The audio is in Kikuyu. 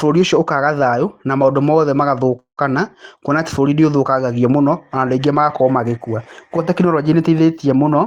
bũrũri ũcio ũkaaga thayũ na maũndũ moothe magathũkana kwona atĩ bũrũri nĩũthũkangagio mũno na andũ aingĩ magakorwo magĩkua kwoguo teknolojĩ nĩĩteithĩtie mũno